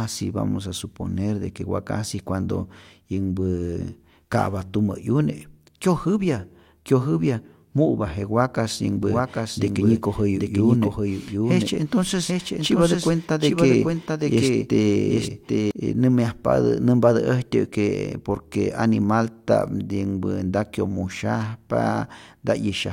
vamos a suponer de que wakajsi, cuando yänhpä ka'pa tumä 'yune kyojäpya, kyojäpya, mu'pä je wakajs yänhpä de que nyä kojäyu 'yune, jejtzye entonces tzyi'patä cuenta de que este nämyajpatä nämpatä äjtyä que por que animalta'p yänhpä nta kyomusyajpa, nta 'yisyajpa